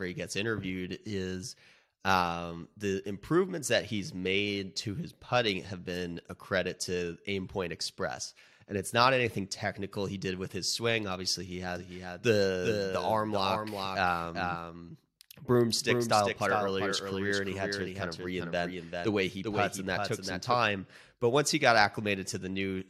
he gets interviewed is um, the improvements that he's made to his putting have been a credit to AimPoint Express. And it's not anything technical he did with his swing. Obviously, he had the the arm lock um, broomstick style putter earlier in his career and he had to kind of reinvent the way he puts and that took some time but once he got acclimated to the new